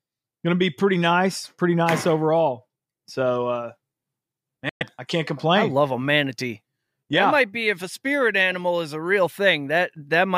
going to be pretty nice, pretty nice overall. So uh, man, I can't complain. I love a manatee. Yeah, that might be if a spirit animal is a real thing. That that